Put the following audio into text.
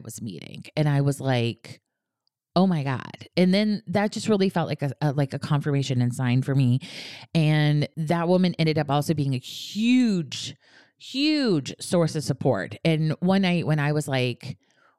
was meeting. And I was like, oh my god and then that just really felt like a, a, like a confirmation and sign for me and that woman ended up also being a huge huge source of support and one night when i was like